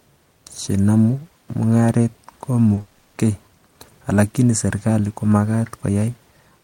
chenamu mugaret komoimugaskei, alakini serikali komagat koyani